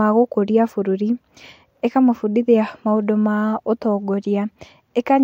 ma gũkũria bũrũri, ĩkamabundithia maũndũ ta ma ũtongoria,